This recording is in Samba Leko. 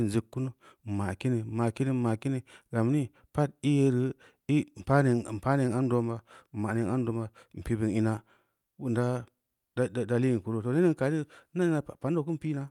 n zong kunu n ma- kimi, n ma’ kimi, n ma’ kini, gam nii pad ī‘ yere n paa yere